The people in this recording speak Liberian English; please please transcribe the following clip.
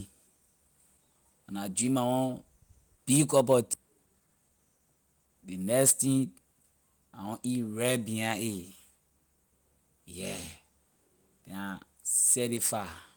when I dink my one big cup of ley next thing I want eat rice behind it yeah then I satisfy